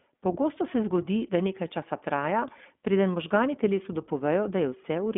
Pogosto se zgodi, da nekaj časa traja, preden možgani telesu dopovejo, da je vse v